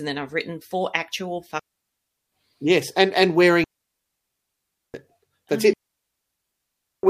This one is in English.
And then I've written for actual fuck's Yes. And, and wearing it. That's I mean,